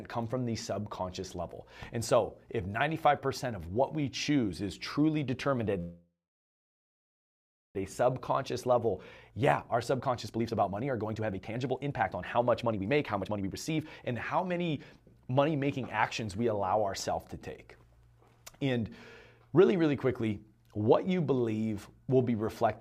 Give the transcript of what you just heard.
come from the subconscious level. And so, if 95% of what we choose is truly determined at a subconscious level, yeah, our subconscious beliefs about money are going to have a tangible impact on how much money we make, how much money we receive, and how many money making actions we allow ourselves to take. And really, really quickly, what you believe will be reflected